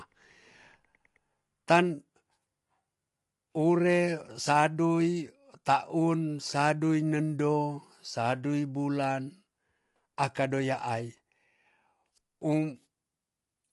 tan ure sadui ta'un sadui nendo sandui bulan aka doya'ai ung